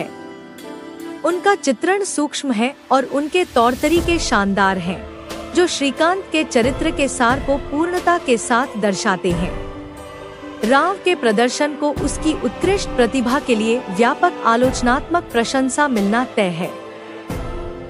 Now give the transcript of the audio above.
है उनका चित्रण सूक्ष्म है और उनके तौर तरीके शानदार हैं, जो श्रीकांत के चरित्र के सार को पूर्णता के साथ दर्शाते हैं राव के प्रदर्शन को उसकी उत्कृष्ट प्रतिभा के लिए व्यापक आलोचनात्मक प्रशंसा मिलना तय है